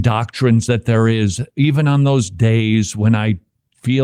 doctrines that there is, even on those days when I feel